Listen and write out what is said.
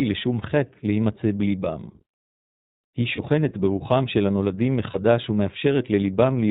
לשום חטא להימצא בליבם. היא שוכנת ברוחם של הנולדים מחדש ומאפשרת לליבם